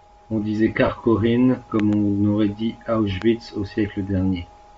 On disait Kharkhorin comme on aurait dit Auschwitz au siècle dernier